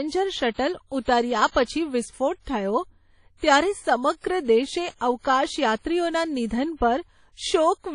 shuttle ઉતાર્યા પછી વિસ્ફોટ થયો ત્યારે સમગ્ર દેશે અવકાશયાત્રીઓના નિધન પર શોક